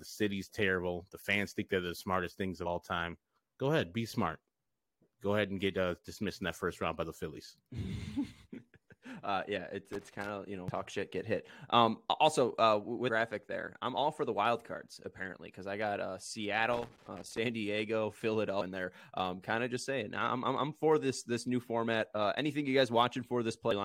city's terrible. The fans think they're the smartest things of all time. Go ahead, be smart go ahead and get uh, dismissed in that first round by the Phillies. uh, yeah, it's it's kind of you know talk shit, get hit. Um, also, uh, with graphic there, I'm all for the wild cards apparently because I got uh, Seattle, uh, San Diego, Philadelphia, in there. Um, kind of just saying, I'm, I'm, I'm for this this new format. Uh, anything you guys watching for this playoffs storyline